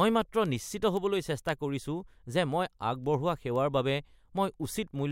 মই মাত্ৰ নিশ্চিত হ'বলৈ চেষ্টা কৰিছো যে মই আগবঢ়োৱা সেৱাৰ বাবে মই উচিত